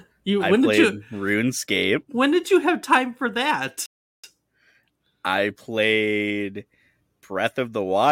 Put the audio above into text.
You, I played did you, RuneScape. When did you have time for that? I played Breath of the